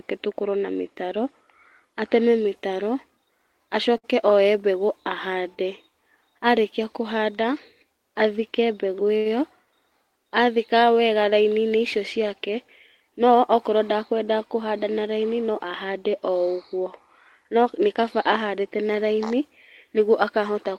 twake tũkorwo na mĩtaro, ateme mĩtaro. Acoke oe mbegũ ahande. Arĩkia kũhanda, athike mbegũ ĩyo, athika wega raini-inĩ icio ciake, no okorwo ndakwenda kũhanda na raini no ahande o ũguo. No nĩ kaba ahandĩte na raini nĩguo akahota